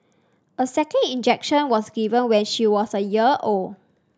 a second injection was given when she was a year old